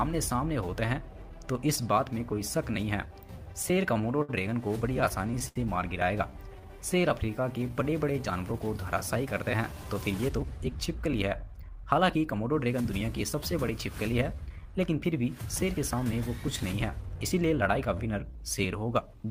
आमने सामने होते हैं तो इस बात में कोई शक नहीं है शेर कमोडो ड्रैगन को बड़ी आसानी से मार गिराएगा शेर अफ्रीका के बड़े बड़े जानवरों को धराशाई करते हैं तो फिर ये तो एक छिपकली है हालांकि कमोडो ड्रैगन दुनिया की सबसे बड़ी छिपकली है लेकिन फिर भी शेर के सामने वो कुछ नहीं है इसीलिए लड़ाई का विनर शेर होगा